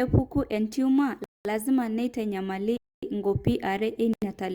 peepuku entiumor, lasima neitanyamali inkopii are eina